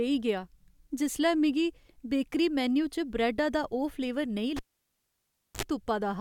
बेही गेआ जिसलै मिगी बेकरी मेन्यु च ब्रैड्ड दा ओह् फ्लेवर नेईं तुप्पा दा